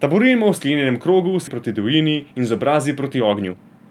Taborimo v sklenjenem krogu, s proti divjini in z obrazi proti ognju.